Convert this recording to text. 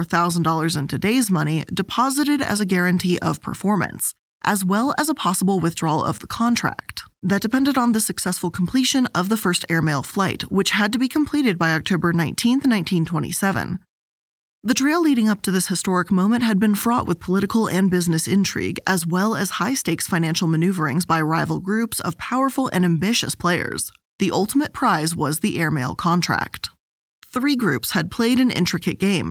in today's money, deposited as a guarantee of performance, as well as a possible withdrawal of the contract. That depended on the successful completion of the first airmail flight, which had to be completed by October 19, 1927. The trail leading up to this historic moment had been fraught with political and business intrigue, as well as high stakes financial maneuverings by rival groups of powerful and ambitious players. The ultimate prize was the airmail contract. Three groups had played an intricate game,